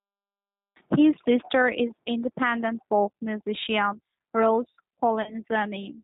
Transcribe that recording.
His sister is independent folk musician Rose Polenzani.